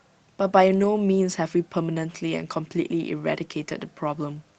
but by no means have we permanently and completely eradicated the problem